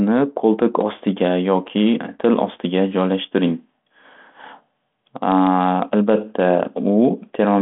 qo'ltiq ostiga yoki til ostiga joylashtiring albatta u